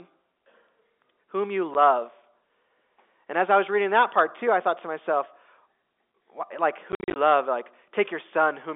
whom you love. And as I was reading that part too, I thought to myself, like, whom you love, like, take your son, whom